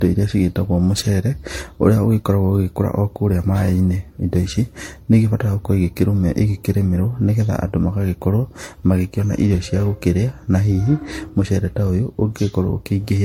irĩa cigĩtagwo mũcere ũrĩa ũgĩkoragwo ũgĩkũra okũrĩa maĩ-inĩ indo ici nĩ igĩbataraga gũkorwo igĩkĩrĩmĩrwo nĩgetha andũ magagĩkorwo magĩkĩona irio cia gũkĩrĩa na hihi mũcere ta ũyũ ũngĩgĩkorwo ũkĩingĩhĩte